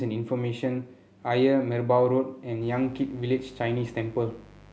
and Information Ayer Merbau Road and Yan Kit Village Chinese Temple